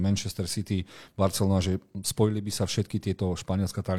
Manchester City, Barcelona, že spojili by sa všetky tieto španielská,